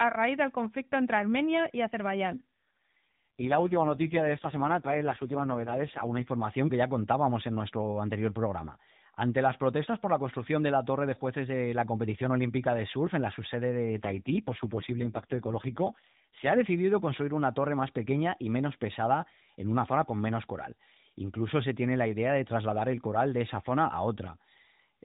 a raíz del conflicto entre Armenia y Azerbaiyán. Y la última noticia de esta semana trae las últimas novedades a una información que ya contábamos en nuestro anterior programa. Ante las protestas por la construcción de la torre de jueces de la competición olímpica de surf en la subsede de Tahití por su posible impacto ecológico, se ha decidido construir una torre más pequeña y menos pesada en una zona con menos coral. Incluso se tiene la idea de trasladar el coral de esa zona a otra.